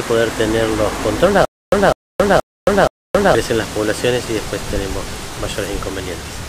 poder tenerlos controlados crecen las poblaciones y después tenemos mayores inconvenientes.